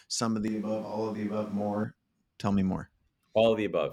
Some of the above, all of the above, more? Tell me more. All of the above.